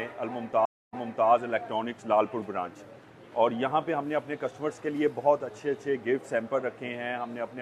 में अलमताज़ electronics Lalpur branch और यहाँ पे हमने अपने कस्टमर्स के लिए बहुत अच्छे अच्छे गिफ्ट सैम्पल रखे हैं हमने अपने